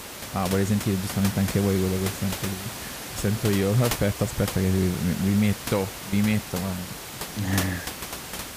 Ah, volete sentire giustamente anche voi quello che sente lui, che sento io. Aspetta, aspetta che vi, vi metto, vi metto, guarda, mi tocca fare.